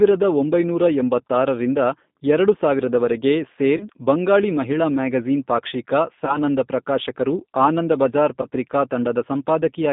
ಸಾವಿರದ ಒಂಬೈನೂರ ಎಂಬತ್ತಾರರಿಂದ ಎರಡು ಸಾವಿರದವರೆಗೆ ಸೇನ್ ಬಂಗಾಳಿ ಮಹಿಳಾ ಮ್ಯಾಗಝೀನ್ ಪಾಕ್ಷಿಕ ಸಾನಂದ ಪ್ರಕಾಶಕರು ಆನಂದ ಬಝಾರ್ ಪತ್ರಿಕಾ ತಂಡದ ಸಂಪಾದಕಿಯಾಗಿದ್ದರು